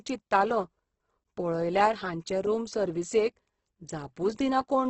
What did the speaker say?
चिंत्तालों, पळयल्यार हांचे रूम सर्विसेक जापूच दिना कोण्ण.